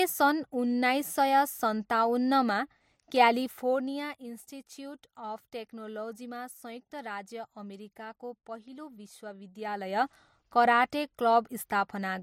सन् उन्नाइस सय सन्ताउन्नमा क्यालिफोर्निया इन्स्टिच्युट अफ टेक्नोलोजीमा संयुक्त राज्य अमेरिकाको पहिलो विश्वविद्यालय कराटे क्लब स्थापना